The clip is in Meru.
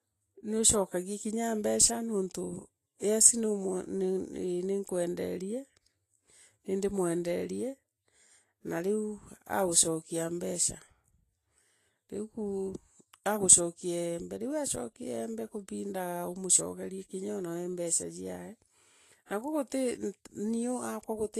Niuchokegia kinya mbeca. nontu yes. nu, ninkwendorie. nindimwenderie. na riu agucokia mbeca. Riu agucokie mbele agucokie ikibinda umuchekerie kinya noo mbeca clae, na gugufi nio aakuwa gutio